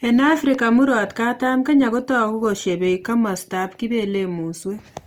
Eng Afrika murot katam Kenya kotoku koshepei kamashata kipele muswek